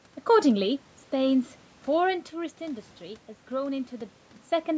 Accordingly, Spain's foreign tourist industry has grown into the